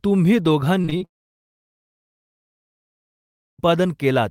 तुम्ही दोघांनी संपादन केलात.